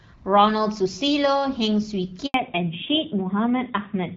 Ronald Susilo Heng Swee Keat and Syed Mohamed Ahmed